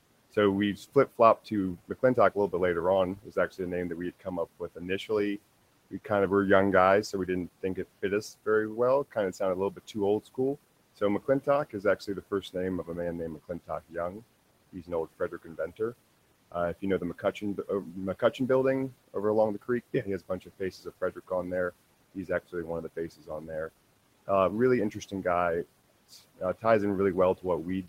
So we flip flopped to McClintock a little bit later on. It was actually a name that we had come up with initially. We kind of were young guys, so we didn't think it fit us very well. Kind of sounded a little bit too old school. So McClintock is actually the first name of a man named McClintock Young. He's an old Frederick inventor. Uh, if you know the McCutcheon, uh, McCutcheon building over along the creek, yeah. he has a bunch of faces of Frederick on there. He's actually one of the faces on there. Uh, really interesting guy. Uh, ties in really well to what we